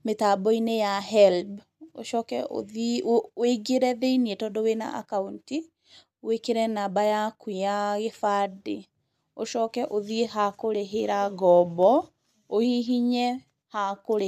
mĩtambo-inĩ ya HELB, ũcoke wĩingĩre thĩiniĩ, tondũ wĩ na akaunti, wĩkĩre namba yaku ya gĩbandĩ, ũcoke ũthiĩ ha kũrĩhĩra ngombo, ũhihinye ha kũrĩha,